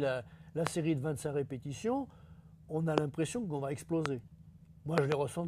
la, série de 25 répétitions, on a l'impression qu'on va exploser. Moi, je l'ai ressenti,